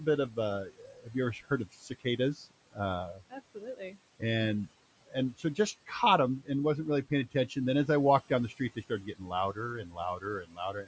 bit of. Uh, have you ever heard of cicadas? Uh, Absolutely. And and so just caught them and wasn't really paying attention. Then as I walked down the street, they started getting louder and louder and louder, and